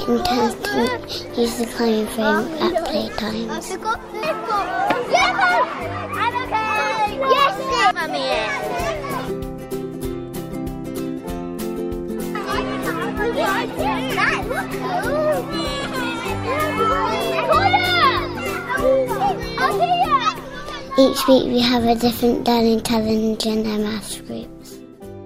in turns to use the climbing frame at play Each week we have a different learning challenge in our maths groups.